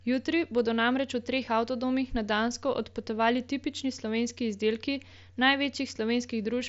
Jutri bodo namreč v treh avtodomih na Dansko odpotovali tipični slovenski izdelki največjih slovenskih družb